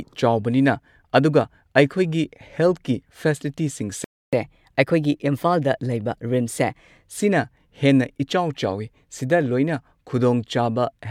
ꯆꯥꯎꯕꯅꯤꯅ ꯑꯗꯨꯒ ꯑꯩꯈꯣꯏꯒꯤ ꯍꯦꯜꯊꯀꯤ ꯐꯦꯁꯤꯂꯤꯇꯤꯁꯤꯡꯁꯦ ꯑꯩꯈꯣꯏꯒꯤ ꯏꯝꯐꯥꯜꯗ ꯂꯩꯕ ꯔꯤꯝꯁꯁꯦ ꯁꯤꯅ ꯍꯦꯟꯅ ꯏꯆꯥꯎ ꯆꯥꯎꯋꯦ ꯁꯤꯗ ꯂꯣꯏꯅ ꯈꯨꯗꯣꯡꯆꯥꯕ